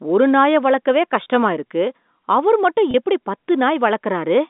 ஒரு நாய வளக்கவே கஷ்டமா இருக்கு, அவர் மட்டும் எப்படி பத்து நாய் வளர்க்குறாரு!